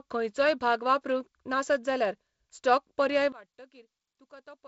खंयचोय भाग वापरूंक नासत जाल्यार स्टॉक पर्याय वांट्टकीर तुका तो